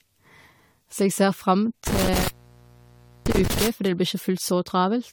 Så jeg ser fram fordi det blir ikke fullt så travelt.